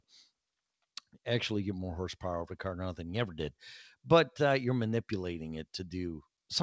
Actually, get more horsepower of a car now than you ever did, but uh, you're manipulating it to do